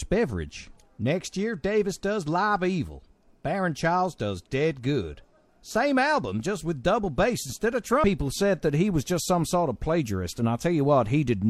Beverage. Next year, Davis does Live Evil. Baron Charles does Dead Good. Same album, just with double bass instead of trumpet. people said that he was just some sort of plagiarist, and I tell you what, he did